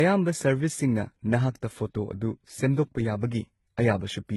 ꯑꯌꯥꯝꯕ ꯁꯔꯚꯤꯁꯁꯤꯡꯅ ꯅꯍꯥꯛꯇ ꯐꯣꯇꯣ ꯑꯗꯨ ꯁꯦꯝꯗꯣꯛꯄ ꯌꯥꯕꯒꯤ ꯑꯌꯥꯕꯁꯨ ꯄꯤ꯫